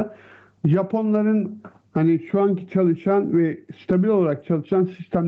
Japonların hani şu anki çalışan ve stabil olarak çalışan sistemleri